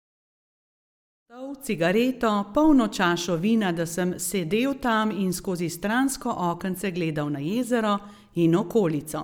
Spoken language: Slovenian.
Dali so mi stol, cigareto, polno čašo vina, da sem sedel tam in skozi stransko okence gledal na jezero in okolico.